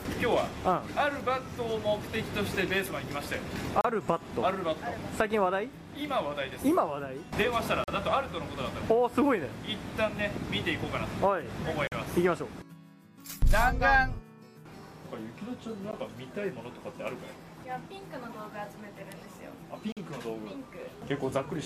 今日は、うん、あるバットを目的としてベースマンに来ましてあるバットあるバット最近話題今話題です今話題電話したらだとあるとのことだったおおすごいね一旦ね見ていこうかなと思います行きましょう弾丸んかゆきのちゃんなんか見たいものとかってあるかいいやピンクの道具集めてるんですよあピンクの道具結構ざっくりし